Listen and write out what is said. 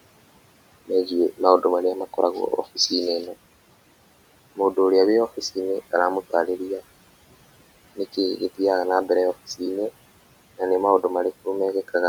,wĩgiĩ maũndũ marĩa makoragwo obici-inĩ ĩno. Mũndũ ũrĩa wĩ obici-inĩ aramũtarirĩria kĩrĩa gĩthiaga na mbere obici-inĩ ,na nĩ maũndũ marĩkũ mekĩkaga